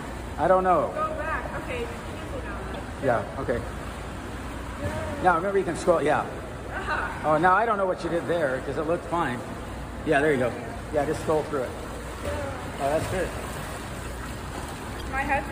click? I don't know. Go back. Okay. Yeah. Okay. Yeah. Now remember you can scroll. Yeah. Uh-huh. Oh, now I don't know what you did there because it looked fine. Yeah. There you go. Yeah. Just scroll through it. Yeah. Oh, that's good. My head's